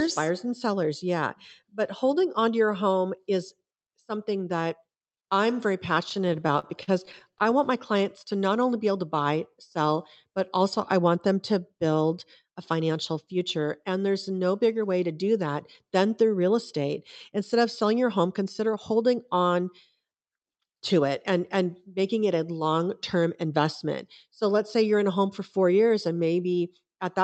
There's buyers and sellers, yeah. But holding onto your home is something that I'm very passionate about because I want my clients to not only be able to buy, sell, but also I want them to build a financial future. And there's no bigger way to do that than through real estate. Instead of selling your home, consider holding on to it and and making it a long-term investment. So let's say you're in a home for 4 years and maybe at that